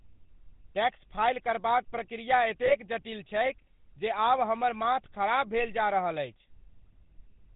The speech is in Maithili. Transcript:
टैक्स फाइल करबाक प्रक्रिया एतेक जटिल छैक जे आब हमर माथ खराप भेल जा रहल अछि।